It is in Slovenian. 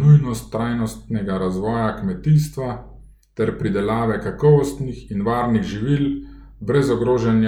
nujnost trajnostnega razvoja kmetijstva ter pridelave kakovostnih in varnih živil brez ogrožanja